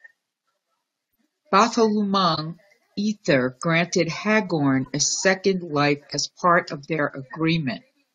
Bathalumang Ether granted Hagorn a second life as part of their agreement.